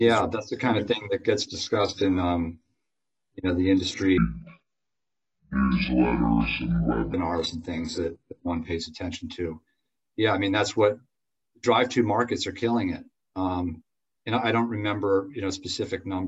Yeah, that's the kind of thing that gets discussed in um, you know the industry newsletters and webinars and things that, that one pays attention to. Yeah, I mean that's what drive-to markets are killing it. Um, and I don't remember you know specific